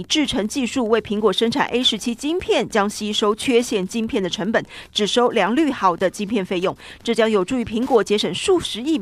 制程技术为苹果生产 A 十七晶片，将吸收缺陷晶片的成本，只收良率好的晶片费用，这将有助于苹果节省数十亿